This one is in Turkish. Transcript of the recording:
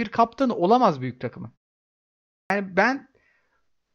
bir kaptanı olamaz büyük takımın. Yani ben